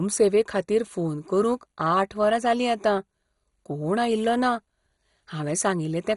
सेवेखातीर फोन करून आठ वरां जालीं आतां, कोण्ण आयिल्लो ना. हावें सांगिल्लें तें